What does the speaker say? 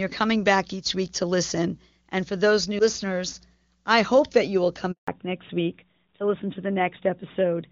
you're coming back each week to listen. And for those new listeners, I hope that you will come back next week to listen to the next episode